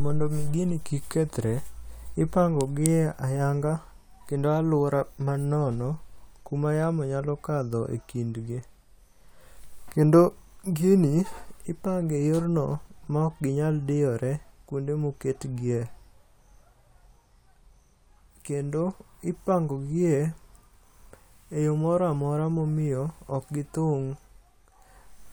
Mondo mi gini kik kethre ipango gi e hayanga kendo aluora ma nono kuma yamo nyalo kadho e kindgi kendo gini ipange yorno maok ginyal diore kuonde ma oketgie. Kendo ipango gie, e yoo moro amora momiyo ok githung